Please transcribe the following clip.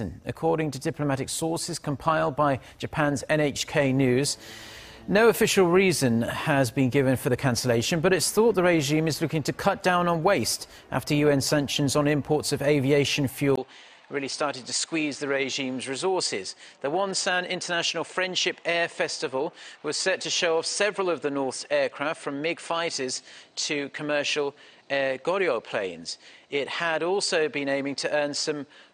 according to diplomatic sources compiled by Japan's NHK News. No official reason has been given for the cancellation, but it's thought the regime is looking to cut down on waste after UN sanctions on imports of aviation fuel really started to squeeze the regime's resources. The Wonsan International Friendship Air Festival was set to show off several of the North's aircraft, from MiG fighters to commercial Air Koryo planes. It had also been aiming to earn some